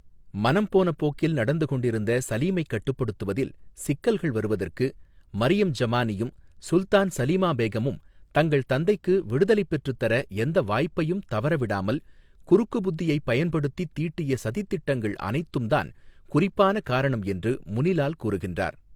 மனம்போன போக்கில் நடந்துகொண்டிருந்த சலீமைக் கட்டுப்படுத்துவதில் சிக்கல்கள் வருவதற்கு, மரியம் ஜமானியும் சுல்தான் சலீமா பேகமும் தங்கள் தந்தைக்கு விடுதலைப் பெற்றுத் தர எந்த வாய்ப்பையும் தவறவிடாமல் குறுக்கு புத்தியைப் பயன்படுத்தித் தீட்டிய சதித் திட்டங்கள் அனைத்தும்தான் குறிப்பான காரணம், என்று முனி லால் கூறுகின்றார்.